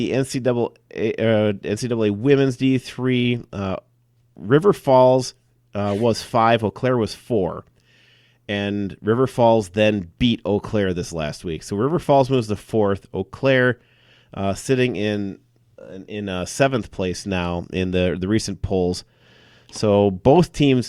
the NCAA, uh, NCAA Women's D three. Uh, River Falls uh, was five, Eau Claire was four. And River Falls then beat Eau Claire this last week. So River Falls moves to fourth. Eau Claire uh, sitting in in uh, seventh place now in the the recent polls. So both teams